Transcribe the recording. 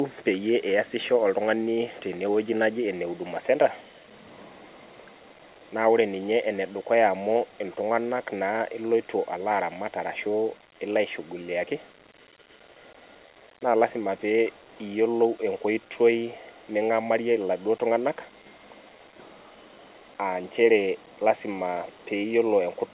peyie iyasisho oltungani tene wueji neji ene huduma centre naa ore ninye ene dukuya amu iltunganak naa iloito alo aramat arashu ilo aishughuliaki, naa lasima pee iyiolou enkoitoi ningamarie iladuoo tunganak, aa nchere lasima pee iyiolo enkutuk